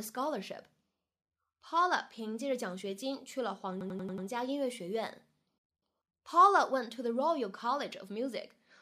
scholarship。Paula 凭借着奖学金去了皇家音乐学院。Paula went to the Royal College of Music